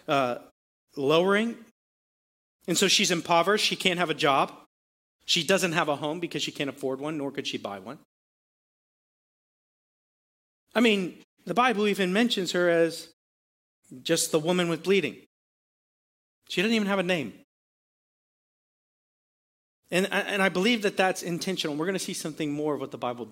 uh, lowering. And so she's impoverished. She can't have a job. She doesn't have a home because she can't afford one, nor could she buy one. I mean, the Bible even mentions her as just the woman with bleeding. She doesn't even have a name. And, and I believe that that's intentional. We're going to see something more of what the Bible